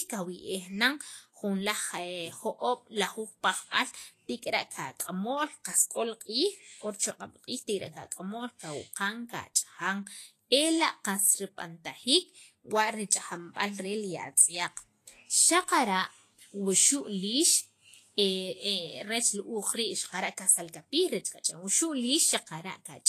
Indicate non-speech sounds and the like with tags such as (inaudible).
qawiyb'ej nanjun (hesitation) jo'oob' lujuuj pajb'al tik'ara' qak'amo'l qas k'o li q'iij k'o richoq'ab' li q'iij tik'ere' qawuqun qach'ajan ela' qas rib'antajiik wa rich'ajanb'al re li atz'yaq xaqara' wuxu' lix (hesitation) rech li uuq rii' xaqara' kasalkapij reech kach'aj wuxu' liix xaqara' qach'aj